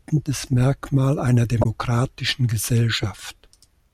Merkmal einer demokratischen Gesellschaft.